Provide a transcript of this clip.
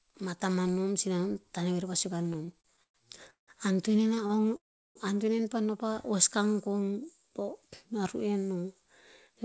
mah taman nom, sinan nom taneo er pah sue kanom, antoen en a ong- antoen en pah no pah oes kangkong po a ru'en o.